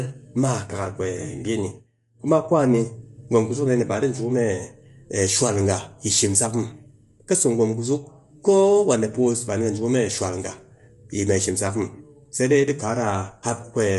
ma kakar bii ni. kuma kwani gwom kuzuk dee ba ɗi ji mee shwal yi ngha yi shimsak muw, ka so gwom kuzuk kowane ba ɗi ji ku mee shwal ngha yi mee shimsak muw. sai dai ɗi kara a